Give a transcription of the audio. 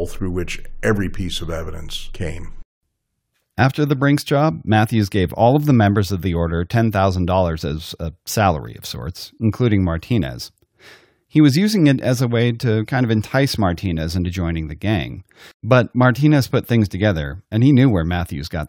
through which every piece of evidence came. After the Brinks job, Mathews gave all of the members of the order $10,000 as a salary of sorts, including Martinez. He was using it as a way to kind of entice Martinez into joining the gang. But Martinez put things together, and he knew where Mathews got